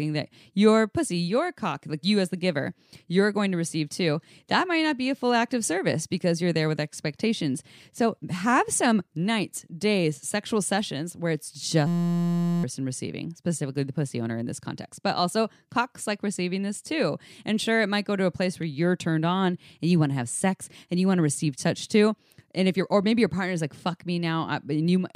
that your pussy, your cock, like you as the giver, you're going to receive too, that might not be a full act of service because you're there with expectations. So have some nights, days, sexual sessions where it's just person receiving, specifically the pussy owner in this context, but also cocks like receiving this too. And sure, it might go to a place where you're turned on and you want to have sex and you want to receive touch too and if you're or maybe your partner's like fuck me now and you